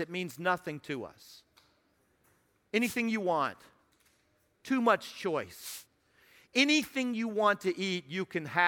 it means nothing to us. Anything you want, too much choice. Anything you want to eat, you can have